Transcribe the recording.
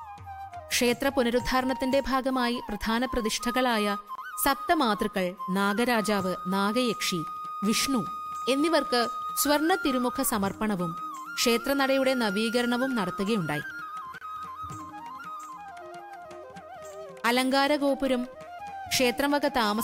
ക്ഷേത്ര പുനരുദ്ധാരണത്തിന്റെ ഭാഗമായി പ്രധാന പ്രതിഷ്ഠകളായ സപ്തമാതൃക്കൾ നാഗരാജാവ് നാഗയക്ഷി വിഷ്ണു എന്നിവർക്ക് സ്വർണ തിരുമുഖ സമർപ്പണവും ക്ഷേത്രനടയുടെ നവീകരണവും നടത്തുകയുണ്ടായി അലങ്കാരഗോപുരം ക്ഷേത്രമക